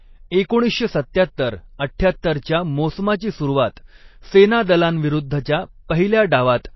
एकोणीसशे सत्त्यात्तर अठ्ठ्यात्तरच्या मोसमाची सुरुवात सेनादलांविरुद्धच्या पहिल्या डावात